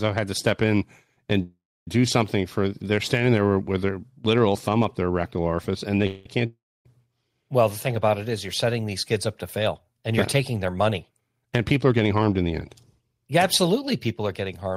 I, have had to step in and do something for. They're standing there with, with their literal thumb up their rectal orifice, and they can't Well, the thing about it is, you're setting these kids up to fail, and you're yeah. taking their money and people are getting harmed in the end. Yeah, absolutely. People are getting harmed